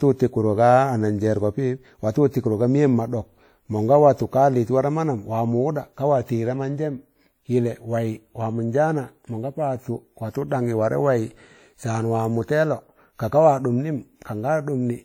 tiḳụdgọ ga anajẹẹrgọ pịp, watu tịkụdgọ ga mẹyem ma ɗọk mọnga watụ, ka lịz wa da maanam wa mọ wụɗa ka wa teyi da manjẹm yịlẹ wayị, wamọ njaanẹ mọ ga paadtụ warẹ ɗanyị warẹ wayị, saanwa mọ tẹẹlọ ka ga wa ɗumnịm kaga ɗụmnị